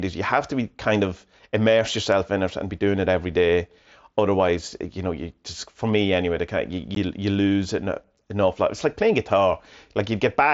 these. You have to be kind of immerse yourself in it and be doing it every day. Otherwise, you know, you just for me anyway, the kind of, you, you you lose it. Enough, like it's like playing guitar. Like you'd get back